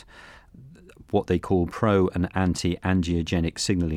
what they call pro and anti angiogenic signaling